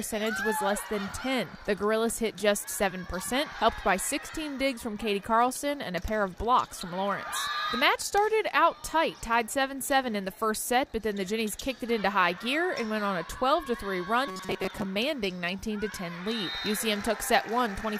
percentage was less than 10. The Gorillas hit just 7%, helped by 16 digs from Katie Carlson and a pair of blocks from Lawrence. The match started out tight, tied 7 7 in the first set, but then the Jennies kicked it into high gear and went on a 12 3 run to take a command commanding 19 10 lead. UCM took set one 25